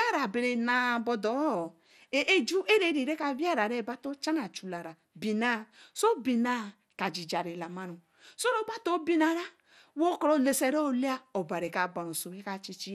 ra bara na bodo, á é ju areni ra awia ra ba tóó chan ran chulara nii bena so bena ka gijar lama ru so bai too benera, wo koo ra lase olia obari ka bara oso wey kaa chi chiee